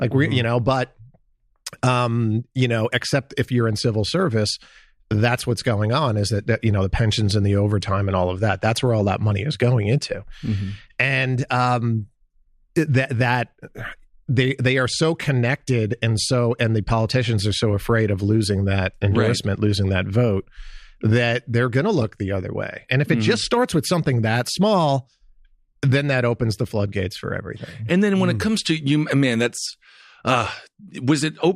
like we mm-hmm. you know but um you know except if you're in civil service that's what's going on is that, that, you know the pensions and the overtime and all of that that's where all that money is going into mm-hmm. and um that that they they are so connected and so and the politicians are so afraid of losing that endorsement right. losing that vote that they're going to look the other way and if it mm-hmm. just starts with something that small then that opens the floodgates for everything and then when mm-hmm. it mm. comes to you man that's uh was it